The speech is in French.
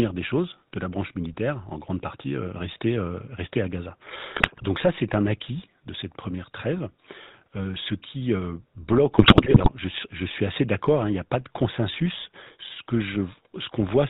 des choses de la branche militaire, en grande partie rester rester à Gaza. Donc ça, c'est un acquis de cette première trêve. Euh, ce qui euh, bloque aujourd'hui, alors je, je, suis assez d'accord, hein, il n'y a pas de consensus. Ce que je, ce qu'on voit,